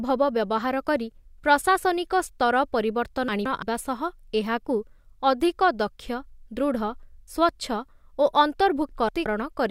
ସମ୍ଭବ ବ୍ୟବହାର କରି ପ୍ରଶାସନିକ ସ୍ତର ପରିବର୍ତ୍ତନ ଆଣିବା ସହ ଏହାକୁା ଅଧିକ ଦକ୍ଷ, ଦୃଢ, ସ୍ୱଚ୍ଛ ଓ ଅନ୍ତର୍ଭୁକ୍ତୀକରଣ